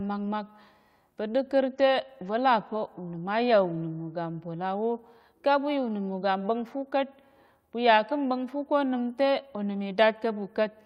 makmak, pa̱ ɗəkər te va̱ là pa̱ unəm á yà unəm uga mbol awó, ka ɓu yà unəm uga mba̱ngfu ka̱t. Ɓu yà ká̱ mba̱ngfu ko onəm te onəm i dát ká̱ ɓu ka̱t,